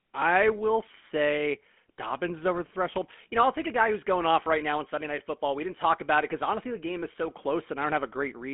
I will say. Dobbins is over the threshold. You know, I'll take a guy who's going off right now in Sunday Night Football. We didn't talk about it because honestly, the game is so close, and I don't have a great read